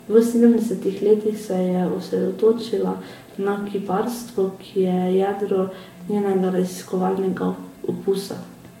V sedemdesetih letih se je osredotočila na kiparstvo, ki je jedro njenega raziskovalnega opusa.